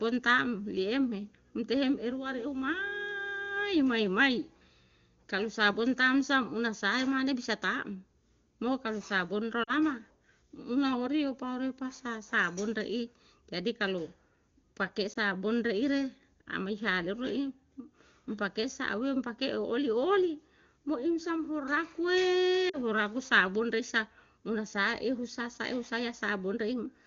taa'm liem me um tehem eru ware umai umai umai kalo sabun taa'm sa una sae mane bisa taa'm mo kalu sabun ro lama muna orio pa orio pa sa sabun re'i jadi kalu pake sabun re ire pake sa awumem pake o oli oli mo im sam mo raku e hu raku sabun re sa muna sa ehu sa sa ehu saya sabun reim